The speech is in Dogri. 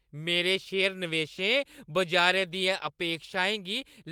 मेरे शेयर नवेशें बजारै दियें अपेक्षाएं गी